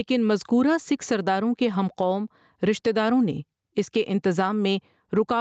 لیکن مذکورہ سکھ سرداروں کے ہم قوم رشتہ داروں نے اس کے انتظام میں